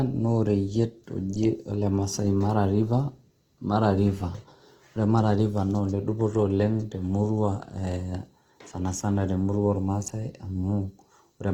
naa oreyiet oji, ole maasai mara river ore mara river naa ole dupoto oleng temurua, sanisana temurua oleng ormaasae. amu, ore